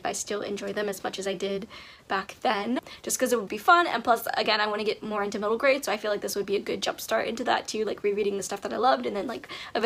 I still enjoy them as much as I did back then just because it would be fun and plus again I want to get more into middle grade so I feel like this would be a good jump start into that too like rereading the stuff that I loved and then like